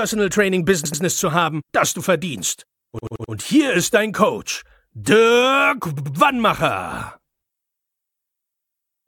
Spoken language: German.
Personal Training Business zu haben, das du verdienst. Und hier ist dein Coach, Dirk Wannmacher.